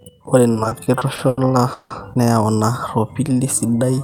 ore ina kitushula neyau ina ropilli sidai